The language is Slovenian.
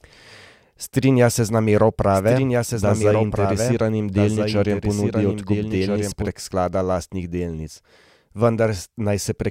Strinja se z namero uprave, da zainteresiranim delničarjem ponudi odkup delnic prek sklada lastnih delnic, vendar naj se